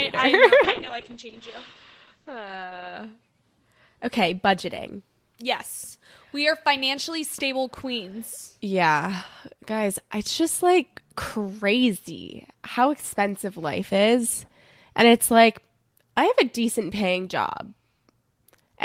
reader. I, I, know, I know I can change you. Uh, okay, budgeting. Yes. We are financially stable queens. Yeah. Guys, it's just like crazy how expensive life is. And it's like, I have a decent paying job. And